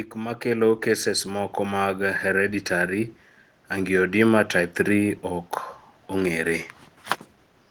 gimkmakelo cases moko mag hereditary angioedema type III ok ong'ere